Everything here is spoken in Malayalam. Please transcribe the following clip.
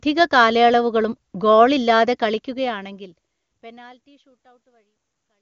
അധിക കാലയളവുകളും ഗോൾ ഇല്ലാതെ കളിക്കുകയാണെങ്കിൽ, പെനാൽറ്റി ഷൂട്ടൌട്ട് വഴി കളി